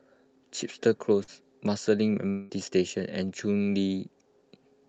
Chepstow Close Marsiling M T Station and Soon Lee